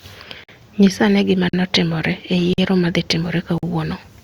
Nyisa ane gima ne otimore e yiero ma ne dhi timore kawuono.